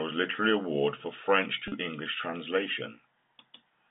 Literary Award for French to English translation.